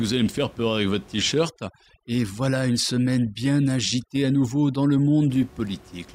que vous allez me faire peur avec votre t-shirt, et voilà une semaine bien agitée à nouveau dans le monde du politique.